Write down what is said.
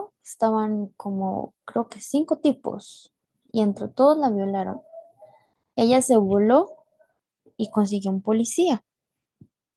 estaban como, creo que cinco tipos y entre todos la violaron. Ella se voló y consiguió un policía,